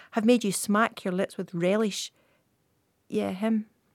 have made you smack your lips with relish. Yeah, him.